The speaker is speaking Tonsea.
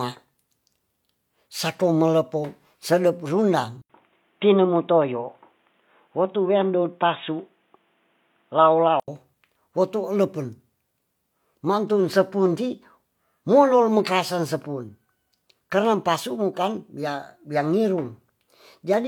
sako melepo selep rundang tinu mu toyo wotu wean dout pasu lao lao wotu elepen mantu sepunti mulul mekasen sepun karnam pasu mungkan ya ngirung jadi